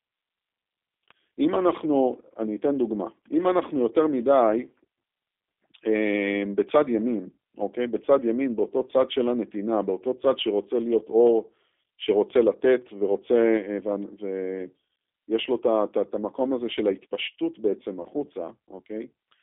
אם אנחנו, אני אתן דוגמה, אם אנחנו יותר מדי אה, בצד ימין, אוקיי? בצד ימין, באותו צד של הנתינה, באותו צד שרוצה להיות אור, שרוצה לתת ורוצה, אה, ו, ויש לו את המקום הזה של ההתפשטות בעצם החוצה, אוקיי?